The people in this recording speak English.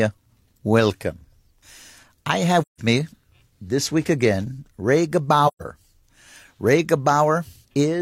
welcome. I have me this week again Ray Gebauer. Ray Gebauer